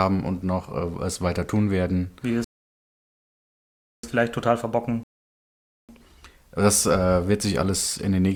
haben und noch es weiter tun werden. Wie wir es vielleicht total verbocken. Das wird sich alles in den